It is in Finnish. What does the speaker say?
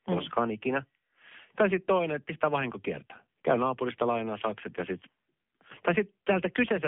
koskaan mm. ikinä. Tai sitten toinen, että pistää vahinko kiertää. Käy naapurista lainaa sakset ja sitten... Tai sitten tältä kyseiseltä